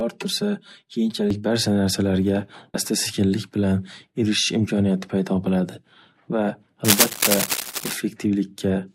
orttirsa, keyinchalik barcha narsalarga asta-sekinlik bilan erishish imkoniyati paydo bo'ladi va albatta effektivlikka